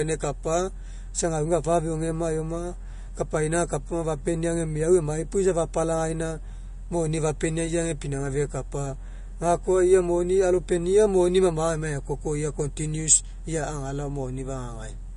ekapa isa gauga afafeoge eoma ma kapaina akapuga fapenia ega meau emai puo isa fapalagaina moni fapenia isa ega pinauga fekapa. Gakoa ia moni alopenia iq moni maga agemai agekoko ia continues ia agalao moni fagagai.